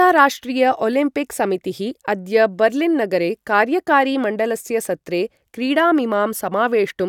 अन्ताराष्ट्रिय ओलम्पिक् समितिः अद्य बर्लिन् नगरे कार्यकारि मण्डलस्य सत्रे क्रीडामिमां समावेष्टुं